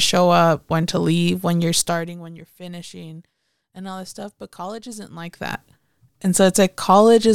show up, when to leave, when you're starting, when you're finishing, and all this stuff. But college isn't like that. And so it's like college is